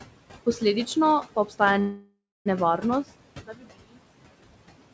Posledično pa obstaja nevarnost, da bi bili inštrumenti nesterilni.